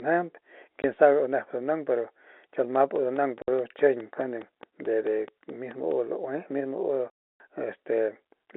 lanjajañp quien sadbe u nep danaung pero u kiau lamap u danaung puro ru chjijiñ njuande de ru mismo u